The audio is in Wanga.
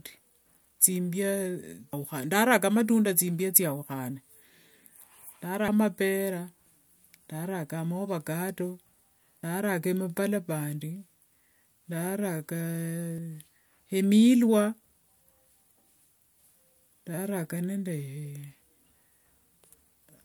thimbia thiaukhane ndarakakho amapera, ndarakakho avacado ndaraka mipalabandi, ndaraka emilwa, ndaraka nende